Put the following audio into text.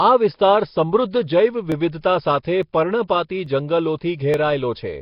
આ વિસ્તાર સમૃદ્ધ જૈવ વિવિધતા સાથે પર્ણપાતી જંગલોથી ઘેરાયેલો છે.